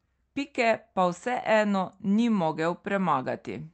Pike pa vseeno ni mogel premagati.